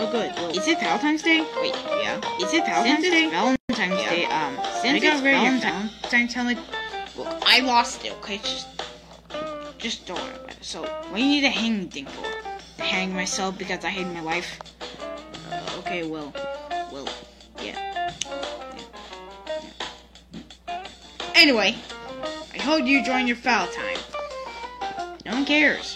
Oh good, well, wait, is it Valentine's Day? Yeah. Since it's Valentine's Day, um, are you going to wear your Valentine's helmet. Well, I lost it, okay? Just, just don't worry about it. So, what do you need a hanging thing for? hang myself because I hate my life. Uh, okay, well, well, yeah. yeah. yeah. Anyway, I hope you join your foul time. No one cares.